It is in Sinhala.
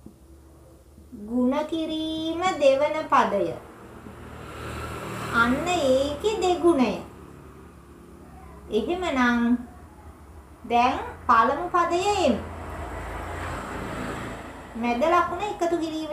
ಗುಣ කිරීම දෙවන පදය. අන්න ඒකේ දෙගුණය. එහෙමනම් දැන් පළමු පදයේ එමු. මැද ලකුණ එකතු කිරීම